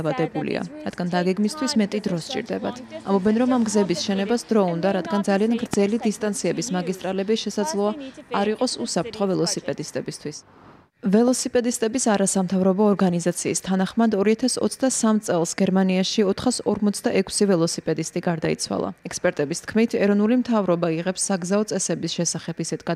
გადავადებულია, რადგან დაგეგმისთვის მეტი დრო სჭირდებათ. ამობენ, რომ ამ გზების შენებას დრო უნდა, რადგან ძალიან გრძელი დისტანციების მაგისტრალები შესაძლოა არ იყოს უსაფრთხო ველოსიპედისტებისთვის. ველოსიპედისტების არასამთავრობო ორგანიზაციის თანახმად 2023 წელს გერმანიაში 456 ველოსიპედისტი გარდაიცვალა. ექსპერტების თქმით, ეროვნული მთავრობა იღებს საგზაო წესების შესახებ ისეთ